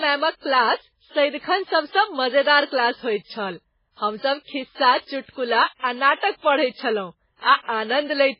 मैमक क्लास सदिखन सबसँ मजेदार क्लास होइत छल। हमसभ खिस्सा , चुटकुला, आ नाटक पढ़ैत छलहुँ आ आनन्द लैत